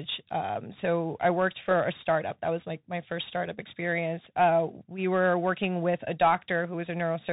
Um, so I worked for a startup. That was like my, my, first startup experience. Uh, we were working with a doctor who was a neurosurgeon